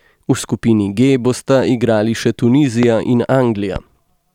V skupini G bosta igrali še Tunizija in Anglija.